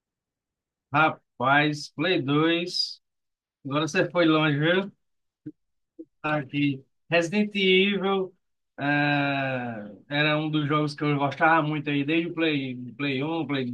Rapaz, Play 2. Agora você foi longe, viu? Tá aqui. Resident Evil eh, era um dos jogos que eu gostava muito aí, desde o Play, Play 1, Play